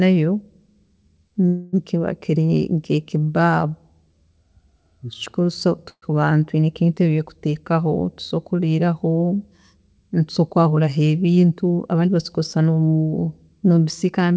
nayo nikiba kiri nkekibaaho, so osobola kuba nebintu ebi ori kuteekaho, nitusobola kiliiraho, nitusobola kwahuraho ebintu, abantu basobola kugikozesa nke’ekisiika